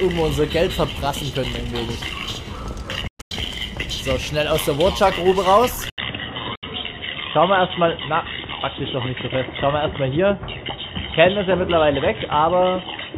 irgendwo unser Geld verbrassen können ein wenig. So, schnell aus der Wortschark-Grube raus. Schauen wir erstmal... Na, quatsch dich doch nicht so fest. Schauen wir erstmal hier. Ken ist ja mittlerweile weg, aber